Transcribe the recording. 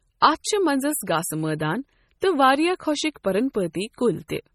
اَتھ چھِ منٛزَس گاسہٕ مٲدان تہٕ واریٛاہ خۄشٕک پرنپاتی کُلۍ تہِ۔